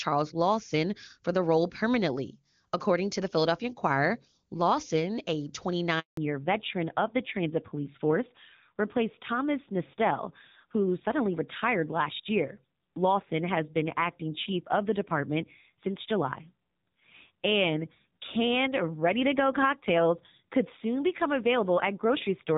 Charles Lawson for the role permanently. According to the Philadelphia Inquirer, Lawson, a 29 year veteran of the transit police force, replaced Thomas Nestel, who suddenly retired last year. Lawson has been acting chief of the department since July and canned, ready to go cocktails could soon become available at grocery stores